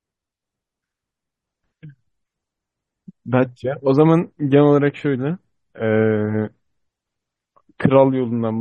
Datça. O zaman genel olarak şöyle. Ee, Kral yolundan